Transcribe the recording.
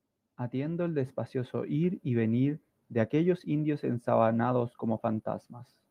atiendo el despacioso ir y venir de aquellos indios ensabanados como fantasmas ,